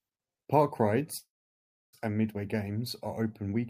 Park rides and midway games are open